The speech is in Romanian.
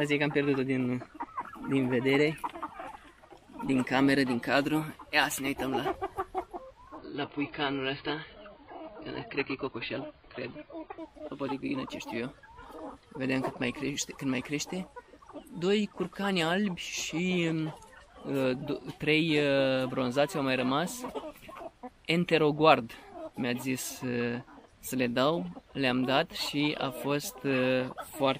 e că am pierdut-o din, din vedere, din cameră, din cadru. Ia să ne uităm la, la puicanul ăsta, cred că e cocoșel, cred apă de găină, ce știu eu. Vedem cât mai crește, când mai crește. Doi curcani albi și mm, uh, trei uh, bronzați au mai rămas. Enteroguard mi-a zis uh, să le dau, le-am dat și a fost uh, foarte,